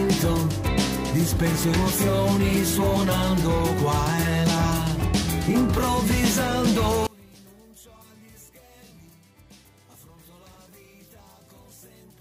istinto, dispenso emozioni suonando qua e là. Improvvisando, rinuncio agli schemi, affronto la vita con